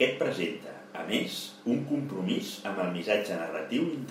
Aquest presenta, a més, un compromís amb el missatge narratiu